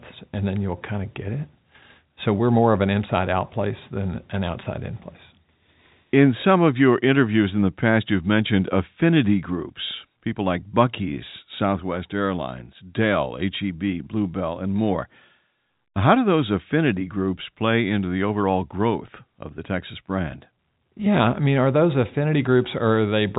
and then you'll kind of get it. So we're more of an inside out place than an outside in place. In some of your interviews in the past, you've mentioned affinity groups, people like Buc-ee's, Southwest Airlines, Dell, HEB, Bluebell, and more. How do those affinity groups play into the overall growth of the Texas brand? Yeah, I mean, are those affinity groups or are they